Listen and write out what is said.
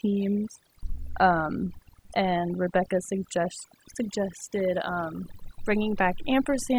teams. Um, and Rebecca suggest- suggested um, bringing back ampersand,